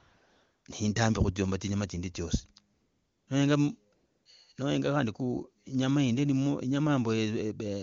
indambi khutsinyama tsindi tsyasi no henga khandi yinyama yindi enyama ombu eeeh